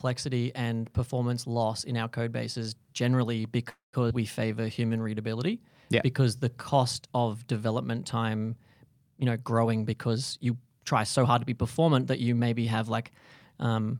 complexity and performance loss in our code bases generally because we favor human readability. Yeah. Because the cost of development time, you know, growing because you try so hard to be performant that you maybe have like um,